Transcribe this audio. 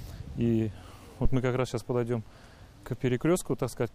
И вот мы как раз сейчас подойдем к перекрестку, так сказать, к